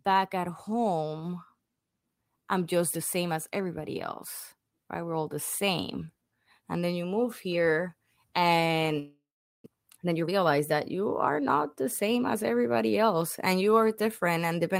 back at home, I'm just the same as everybody else, right? We're all the same. And then you move here and then you realize that you are not the same as everybody else and you are different. And depending